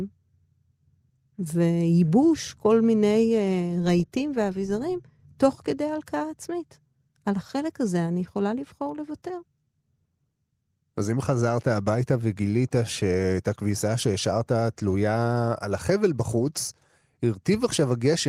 וייבוש כל מיני אה, רהיטים ואביזרים, תוך כדי הלקאה עצמית. על החלק הזה אני יכולה לבחור לוותר. אז אם חזרת הביתה וגילית שאת הכביסה שהשארת תלויה על החבל בחוץ, הרטיב עכשיו הגשם